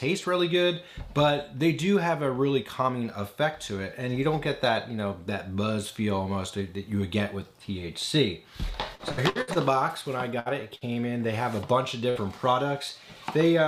taste really good, but they do have a really calming effect to it. And you don't get that, you know, that buzz feel almost that you would get with THC. So here's the box when I got it. It came in. They have a bunch of different products. They uh,